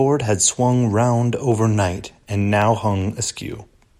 had swung round overnight, and now hung askew.